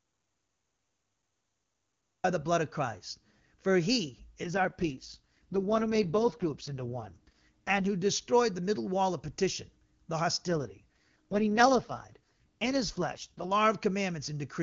by the blood of Christ. For he is our peace, the one who made both groups into one, and who destroyed the middle wall of petition, the hostility, when he nullified in his flesh the law of commandments and